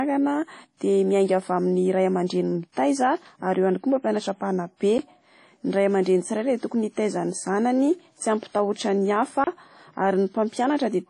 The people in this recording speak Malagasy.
ampianarana de miainga avy amin'ny ray aman-dreny nitaiza. Ary eo ihany koa ny mpampianatra mpanabe. Ny ray aman-dreny tsirairay dia tokony itaiza ny zanany tsy hampitaotra ny hafa. Ary ny mpampianatra dia